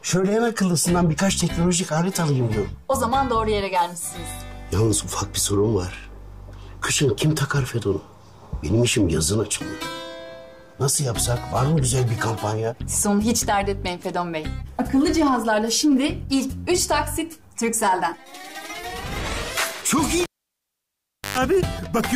Şöyle en akıllısından birkaç teknolojik alet alayım diyorum. O zaman doğru yere gelmişsiniz. Yalnız ufak bir sorun var. Kışın kim takar fedonu? Benim işim yazın açılıyor. Nasıl yapsak? Var mı güzel bir kampanya? Siz onu hiç dert etmeyin Fedon Bey. Akıllı cihazlarla şimdi ilk üç taksit Türkcell'den. Çok abi